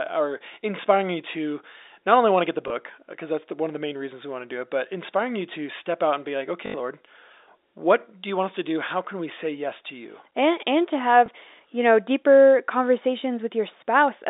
are inspiring you to not only want to get the book because that's the, one of the main reasons we want to do it, but inspiring you to step out and be like, okay, Lord, what do you want us to do? How can we say yes to you? And and to have you know deeper conversations with your spouse